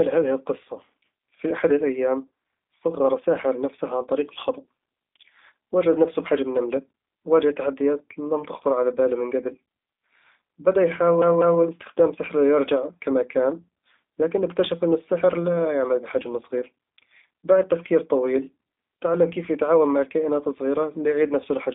هذه القصة: في أحد الأيام، صغَّر ساحر نفسه عن طريق الخطأ. وجد نفسه بحجم نملة، يواجه تحديات لم تخطر على باله من قبل بدأ يحاول استخدام سحره ليرجع كما كان، لكنه اكتشف أن السحر لا يعمل بحجم صغير وبعد تفكير طويل، تعلم كيف يتعاون مع الكائنات الصغيرة ليعيد لنفسه حجمه